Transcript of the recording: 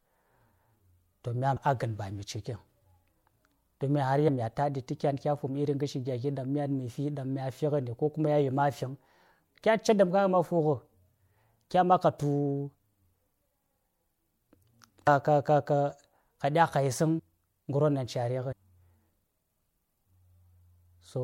To myan a gan, ba mi ciyi vaŋ, don myan har migha taɗi ta, kyan, kya fu̱m iri ngarshi gya gin, ɗaŋ myan ma-fi ɗaŋ migha fighani ko kuma yan ma fi vaŋ, kya chetdam ma, ma fu̱-gh kyan ma ka tu: ka-ka-ka-ka-ka: ka dya ka yisaŋ ngarwon ɗaŋ cagha righani so